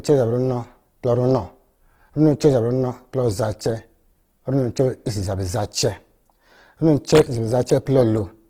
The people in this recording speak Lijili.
asoo ɔsɔ̄ zabɛ runɔ plɔ runɔ, runo asoo ɔsɔ̄ zabɛ runɔ plɔ zacɛ, runo asoo ɔsɔ̄ zabɛ zace, runo asoo ɔsɔ̄ zabɛ zace plɔ lo,